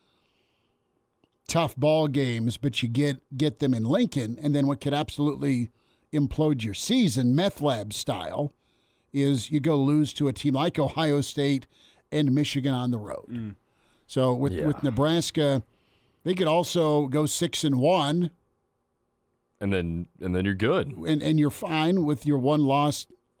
tough ball games, but you get get them in Lincoln, and then what could absolutely implode your season, meth lab style, is you go lose to a team like Ohio State and Michigan on the road. Mm. So with yeah. with Nebraska, they could also go six and one and then and then you're good, and and you're fine with your one loss